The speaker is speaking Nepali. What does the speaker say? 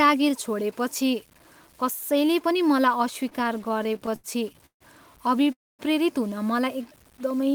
जागिर छोडेपछि कसैले पनि मलाई अस्वीकार गरेपछि अभिप्रेरित हुन मलाई एकदमै